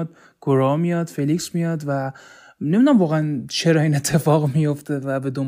گورا میاد فلیکس میاد و نمیدونم واقعا چرا این اتفاق میفته و به